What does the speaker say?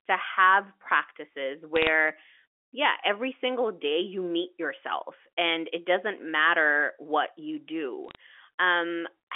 to have practices where yeah, every single day you meet yourself and it doesn't matter what you do. Um, I